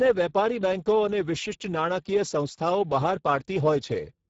વેપારી બેંકો અને વિશિષ્ટ નાણાંકીય સંસ્થાઓ બહાર પાડતી હોય છે.